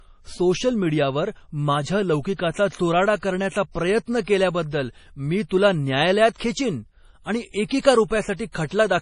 social मीडियावर माझ्या लौकिकाचा चुराडा करण्याचा प्रयत्न केल्याबद्दल मी तुला न्यायालयात खेचीन आणि एकेका रुपयासाठी खटला दाखल